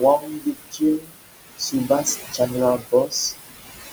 Wong Lip Chin Subhas Chandra Bose